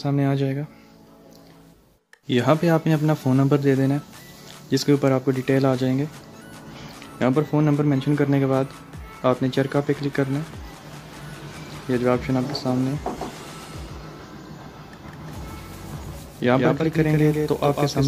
सामने आ जाएगा यहाँ पे आपने अपना फ़ोन नंबर दे देना है जिसके ऊपर आपको डिटेल आ जाएंगे यहाँ पर फ़ोन नंबर मेंशन करने के बाद आपने चरखा पे क्लिक करना है ये जो ऑप्शन आपके सामने है यहाँ पर क्लिक करेंगे तो आपके सामने